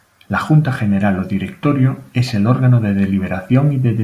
La junta general o directorio es el órgano de deliberación y de